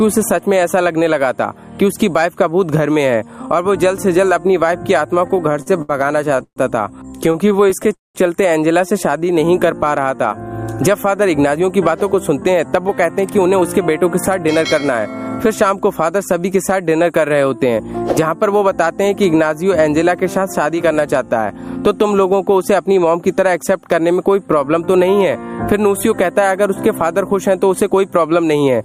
उसे सच में ऐसा लगने लगा था कि उसकी वाइफ का भूत घर में है और वो जल्द से जल्द अपनी वाइफ की आत्मा को घर से भगाना चाहता था क्योंकि वो इसके चलते एंजेला से शादी नहीं कर पा रहा था जब फादर इग्नाजियो की बातों को सुनते हैं तब वो कहते हैं कि उन्हें उसके बेटों के साथ डिनर करना है फिर शाम को फादर सभी के साथ डिनर कर रहे होते हैं जहाँ पर वो बताते हैं कि इग्नाजियो एंजेला के साथ शादी करना चाहता है तो तुम लोगों को उसे अपनी मॉम की तरह एक्सेप्ट करने में कोई प्रॉब्लम तो नहीं है फिर नूसियो कहता है अगर उसके फादर खुश हैं तो उसे कोई प्रॉब्लम नहीं है